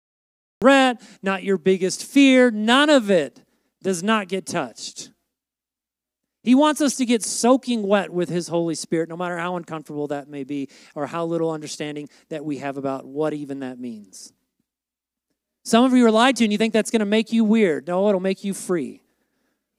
regret, not your biggest fear. None of it does not get touched. He wants us to get soaking wet with His Holy Spirit, no matter how uncomfortable that may be or how little understanding that we have about what even that means. Some of you are lied to and you think that's going to make you weird. No, it'll make you free.